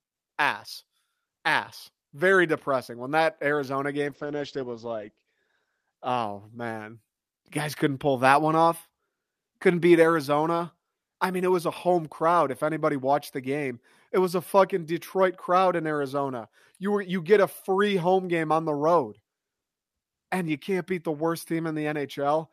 Ass. Ass. Very depressing. When that Arizona game finished, it was like, oh man, you guys couldn't pull that one off. Couldn't beat Arizona. I mean, it was a home crowd. If anybody watched the game, it was a fucking Detroit crowd in Arizona. You were you get a free home game on the road. And you can't beat the worst team in the NHL